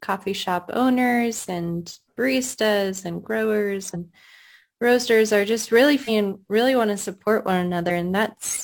coffee shop owners and baristas and growers and roasters are just really and really want to support one another. And that's